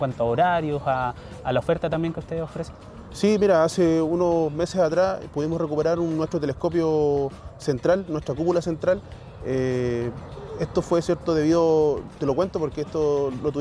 cuanto a horarios, a, la oferta también que ustedes ofrecen. Sí, mira, hace unos meses atrás pudimos recuperar nuestro telescopio central, nuestra cúpula central. Eh, esto fue cierto debido, te lo cuento porque esto lo